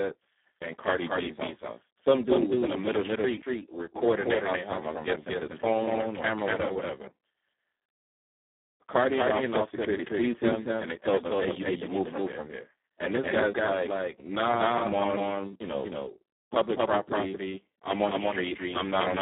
and Cardi B's house. Some dude was in the middle street recording their house from, I'm guessing, his phone or camera, whatever. Cardi and Offset security sees him and they told him, "Hey, you need to move from here." And this guy's like, "Nah, I'm on, you know, public property. I'm on the street. I'm not